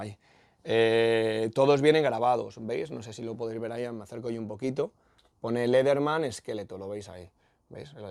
ahí. Eh, todos vienen grabados, ¿veis? No sé si lo podéis ver ahí, me acerco yo un poquito. Pone Leatherman esqueleto, lo veis ahí. ¿Veis? El